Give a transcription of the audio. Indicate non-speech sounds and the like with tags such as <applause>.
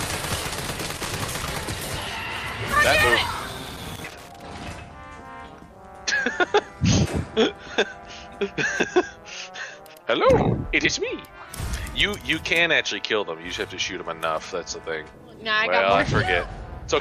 That move. <laughs> Hello, it is me. You you can actually kill them. You just have to shoot them enough. That's the thing. Nah, I well, got more. I forget. It's